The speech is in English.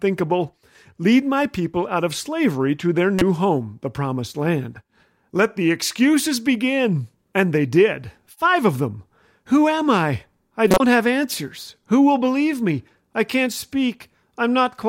unthinkable Lead my people out of slavery to their new home, the promised land. Let the excuses begin. And they did. Five of them. Who am I? I don't have answers. Who will believe me? I can't speak. I'm not